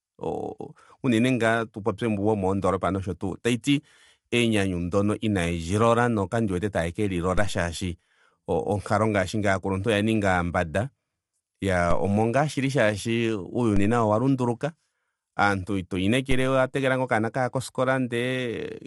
o- o- unene ngaa tu popye mbu womondoolopa nosho tuu. tashiti enyanyu ndyoka inayeli lola no kandi wete taye ke li lola shaashi onkalo ngaashingeyi aakuluntu oya ninga aambanda. Iyaa omo ngaa shili shaashi uuyuni nawo owa lunduluka. aantu oyo ya inekele we. owa tegelela ngaa okanona kaya koskola ndele